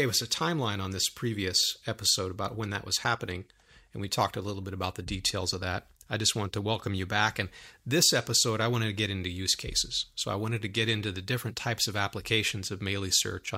us a timeline on this previous episode about when that was happening, and we talked a little bit about the details of that. I just want to welcome you back. And this episode, I wanted to get into use cases. So I wanted to get into the different types of applications of Meilisearch